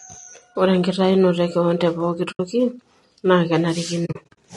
Ore enkitainoto ekowon tepooki toki naa kenarikino.